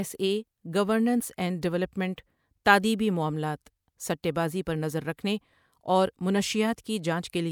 S A governance and development تادیبی معاملات، سٹے بازی پر نظر رکھنے، اور منشیات کی جانچ کے